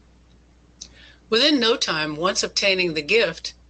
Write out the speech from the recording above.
Within no time, once obtaining The Gift,